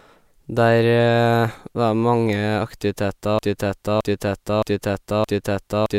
Der var det mange aktiviteter folk.